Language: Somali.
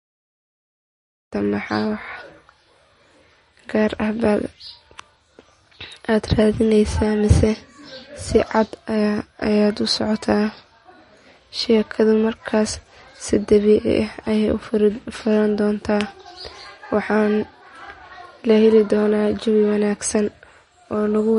u timid maanta ma wax gaar ah baa aad raadineysaa mise si caadi ah ayaad u socotay. Sheekadu markaas si dabiici ah ayay ku furan doontaa waxaana la heli doonaa jawi wanaagsan oo lagu